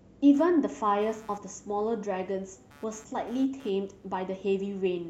even the fires of the smaller dragons were slightly tamed by the heavy rain